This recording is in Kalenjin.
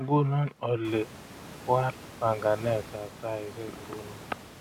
Nguno oli waal panganetab taishek nguno